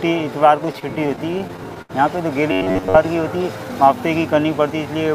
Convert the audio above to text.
इतवार को छुट्टी होती है यहाँ पे तो गैरेज में इतवार की होती है हफ्ते की करनी पड़ती है इसलिए